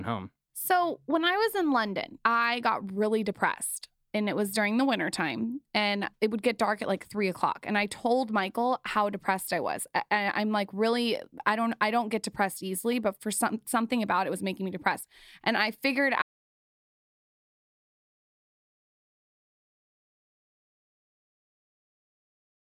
own home. So when I was in London, I got really depressed and it was during the wintertime and it would get dark at like three o'clock and i told michael how depressed i was and i'm like really i don't i don't get depressed easily but for some something about it was making me depressed and i figured